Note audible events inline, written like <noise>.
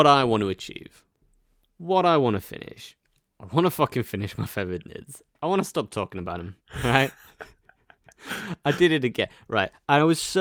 I want to achieve, what I want to finish, I want to fucking finish my favorite nids. I want to stop talking about them, right? <laughs> I did it again. Right. I was so